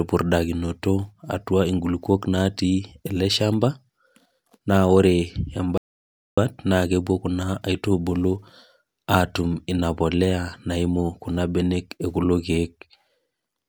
atupurdakinoto inkulukuok naa natii ele shamba, naa ore embaye tipat naake epuo kuna aitubulu atum ina polea, naimu kuna benek e kulo keek.